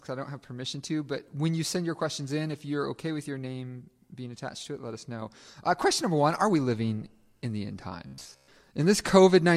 because I don't have permission to, but when you send your questions in, if you're okay with your name being attached to it, let us know. Uh, question number one Are we living in the end times? In this COVID